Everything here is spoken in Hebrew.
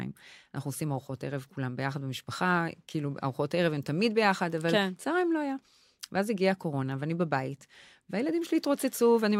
אנחנו עושים ארוחות ערב כולם ביחד במשפחה, כאילו ארוחות ערב הם תמיד ביחד, אבל כן. צהריים לא היה. ואז הגיעה הקורונה, ואני בבית, והילדים שלי התרוצצו, ואני